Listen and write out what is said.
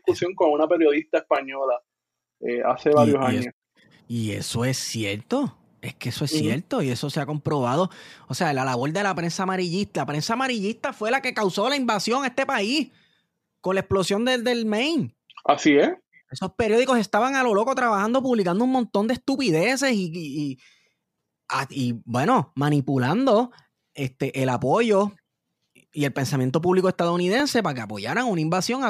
discusión con una periodista española eh, hace varios años. Y eso es cierto. Es que eso es cierto y eso se ha comprobado. O sea, la labor de la prensa amarillista. La prensa amarillista fue la que causó la invasión a este país con la explosión del, del Maine. Así es. Esos periódicos estaban a lo loco trabajando, publicando un montón de estupideces y, bueno, manipulando este, el apoyo y el pensamiento público estadounidense para que apoyaran una invasión a